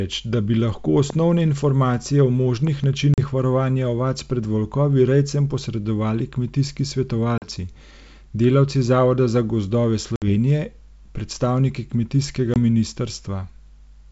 da bi lahko osnovne informacije o možnih načinih varovanja ovac pred volkovi rejcem posredovali kmetijski svetovalci, delavci Zavoda za gozdove Slovenije, predstavniki kmetijskega ministrstva.